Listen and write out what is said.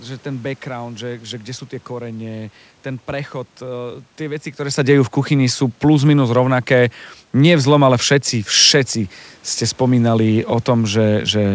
že ten background, že, že kde sú tie korene, ten prechod, a, e, tie veci, ktoré sa dejú v kuchyni sú plus minus rovnaké. Nie vzlom, ale všetci, všetci ste spomínali o tom, že, že